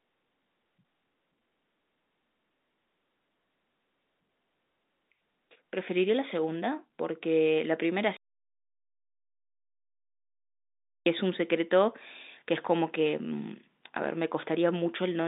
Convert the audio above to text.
Preferiría la segunda, porque la primera es un secreto que es como que, mm, a ver, me costaría mucho el no